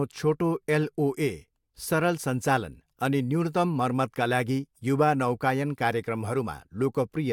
छोटो एलओए, सरल सञ्चालन अनि न्यूनतम मर्मतका लागि युवा नौकायन कार्यक्रमहरूमा लोकप्रिय